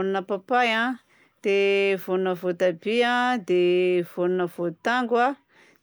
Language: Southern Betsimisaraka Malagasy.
vônina papay a, dia vônina voatabia, dia vônina voatango a,